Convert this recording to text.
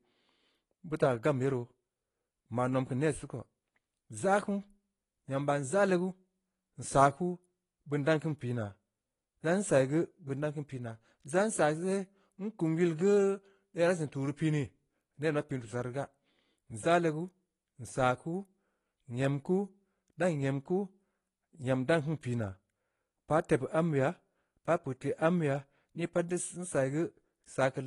beu taa gam ye roo, nmaa nom keu neh sii ko, nzaa kuu, nyam baa nzaa legu, nsaa kuu, beun dan keun pii naa, nzz nsai geu, beun dan keun pii naa, zan saa seh, nkum yil geu nere dan seun tuu rii pii nii? Neh ning ma pin tussah ri gaa, nzaa legu, nsaa kuu, nyem kuu, nda nyem kuu, nyam dan keun pii naa, npah tebeu ambeya, npah peudke ambeya, ni pat nsai geu, nsa keu